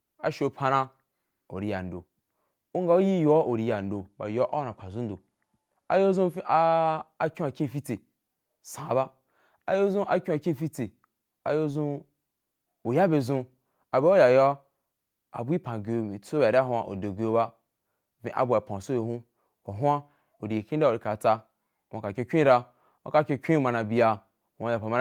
a sho pana u ri ya ndo, u nga u yi yoà u ri ya ndo ba ayo’a au na yi pwadʒu gi ndo ba ayo’a au na yi pwadʒu gi ndo, ayo dʒun a kyon a kyon a fitse san ba, a yo dʒun a kyon a kyon a fitse, a y dʒunu ya bye dʒun, a bye a u ya yo la a bu pan ge ‘u mi u tsu gi bye arí, u do ge u mī ba. Vin abu wa pa’n u so bye hua wa huan u yi kande ‘a u rí ka yì tsa wa kyon kyon ra, u na kyon kyon ma na biya umayí mbya